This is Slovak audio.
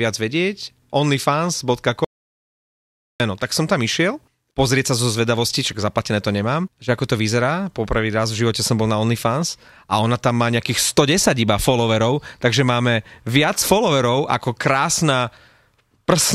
viac vedieť, onlyfans.com, meno. Tak som tam išiel pozrieť sa zo zvedavosti, čak zaplatené to nemám, že ako to vyzerá. Po prvý raz v živote som bol na OnlyFans a ona tam má nejakých 110 iba followerov, takže máme viac followerov ako krásna